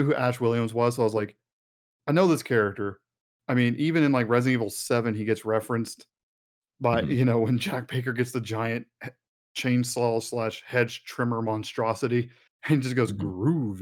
who Ash Williams was, so I was like, I know this character. I mean, even in like Resident Evil Seven, he gets referenced by mm-hmm. you know when Jack Baker gets the giant chainsaw slash hedge trimmer monstrosity and just goes mm-hmm. groovy.